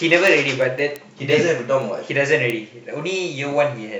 he never really but that that he doesn't already only year one he had